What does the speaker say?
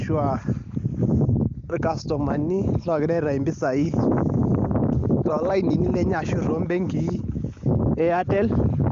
ashua ilkastomani oogira aitayu mpisai toolainini lenye ashua toombenkii e Airtel